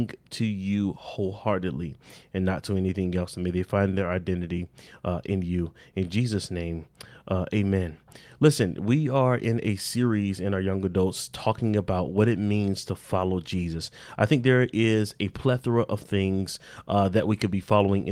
to you wholeheartedly and not to anything else. And may they find their identity uh, in you. In Jesus' name, uh, amen. Listen, we are in a series in our young adults talking about what it means to follow Jesus. I think there is a plethora of things uh, that we could be following